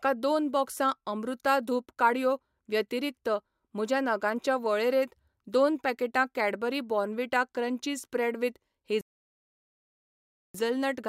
दोन बॉक्सां अमृता धूप काडयो व्यतिरीक्त म्हज्या नगांच्या वळेरेंत दोन पॅकेटां Cadbury Bournvita crunchy spread with hazelnut